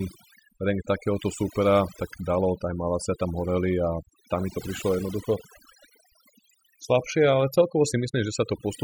rank takéhoto súpera, tak dalo, aj malacia tam horeli a tam mi to prišlo jednoducho slabšie, ale celkovo si myslím, že sa to postupne